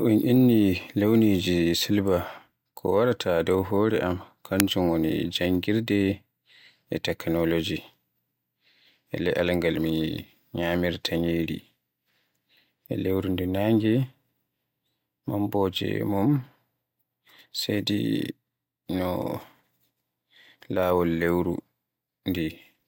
un inni launiji silba, ko waraata do hore am kanjum woni Janngirde e teknolooji, e le'al ngam mi nyamirta ñyiri. E lewru nde naange mumbooje mum seɗi, ko laawol lewru nde.